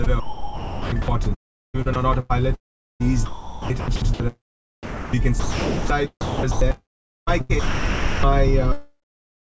road okay that's very important even when on autopilot please do pay attention to the road we can see the side view mirrors there in my case my um,